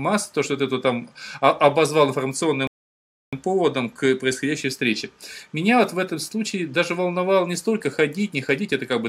масс, то, что ты тут там обозвал информационным поводом к происходящей встрече. Меня вот в этом случае даже волновал не столько ходить, не ходить, это как бы